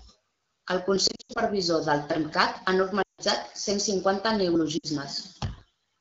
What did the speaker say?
El Consell Supervisor del Termcat ha normalitzat cent cinquanta neologismes.